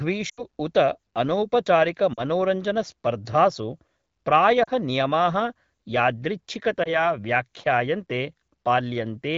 लघ्वीषु उत अनौपचारिकमनोरञ्जनस्पर्धासु प्रायः नियमाः यादृच्छिकतया व्याख्यायन्ते, पाल्यन्ते